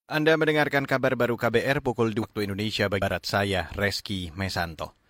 Anda mendengarkan kabar baru KBR pukul waktu Indonesia Barat saya, Reski Mesanto.